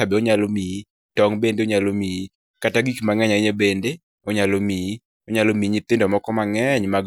be onyalo mii tong' bende onyalo miyi kata gik mang'eny ahinya bende onyalo miyi ,onyalo miyi nyithindo miko ma ng'eny mag